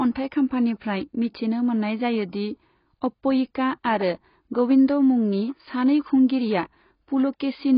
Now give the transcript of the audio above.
अन्थाइखाम्फानिफ्राय मिथिनो मोननाय जायोदि अप्पयिका आरो गोविंद मुंनि सानै खुंगिरिया पुलकेशीनि